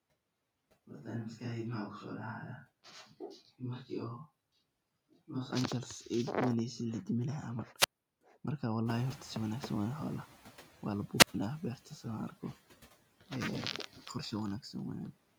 Horta aniga maskaxdeyda waxa kusodacaya marki oo Los Angeles ey guwaneyse ladiminaye camal marka wlhi horta siwanagsan wye walabufinaya berta sidan uarko eeh qorsho wanagsan wye